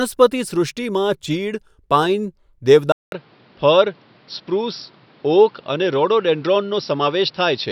વનસ્પતિ સૃષ્ટિમાં ચીડ, પાઇન, દેવદાર, ફર, સ્પ્રૂસ, ઓક અને રોડોડેન્ડ્રોનનો સમાવેશ થાય છે.